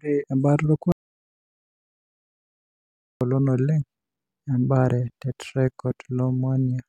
Ore embaata orkuak engolon oleng embaare teTrichotillomania.